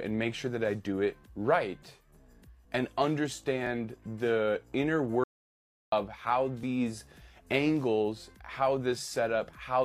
and make sure that I do it right and understand the inner workings of how these angles, how this setup, how